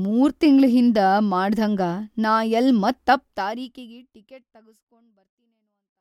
ಮೂರ್‌ ತಿಂಗ್ಳ್‌ ಹಿಂದ ಮಾಡ್ದ್ಹಂಗ ನಾ ಯಲ್ಲ್‌ ಮತ್ತ ತಪ್‌ ತಾರೀಕಿಗಿ ಟಿಕೀಟ್‌ ತಗಸ್ಗೊಂಡ್‌ ಬರ್ತೀನೇನೂ ಅಂತ